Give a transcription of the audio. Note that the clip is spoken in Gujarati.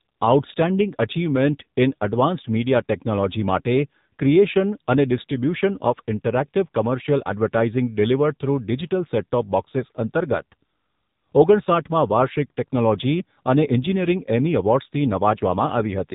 Outstanding achievement in advance media technology માટે ક્રિયેશન અને distribution of interactive commercial advertising delivered through digital set top boxes અંતર્ગત ઓગણસાઠમા વાર્ષિક ટેક્નોલોજી અને એન્જિનીયરિંગ એમ્મી અવોર્ડઝથી નવાજવામાં આવી હતી.